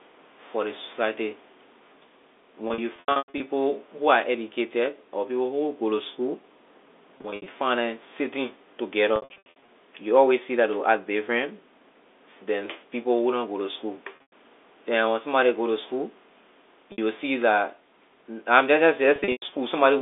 for ley society when you find people who are educated or who who go to school when you find neh sitting together you will always see that they will act different than people who na go to school and when somebody go to school you will see that am na just saying school somebody